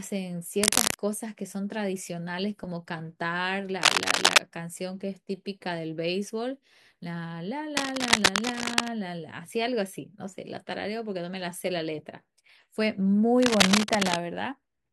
hacen ciertas cosas que son tradicionales como cantar la, la, la canción que es típica del béisbol, la la la la la la la la, así algo así, no sé, la tarareo porque no me la sé la letra. Fue muy bonita, la verdad.